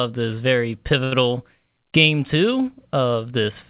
this very pivotal game two of this